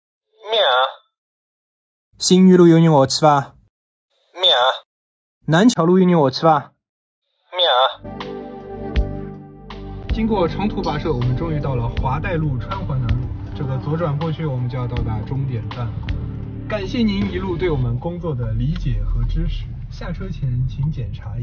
面啊！新玉路有你我吃吧？南桥路一牛，我吃吧。面啊！经过长途跋涉，我们终于到了华带路川环南路，这个左转过去，我们就要到达终点站了。感谢您一路对我们工作的理解和支持。下车前请检查一